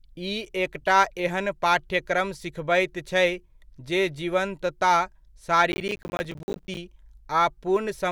ई एकटा एहन पाठ्यक्रम सिखबैत छै, जे जीवन्तता, शारीरिक मजबूती आ पूर्ण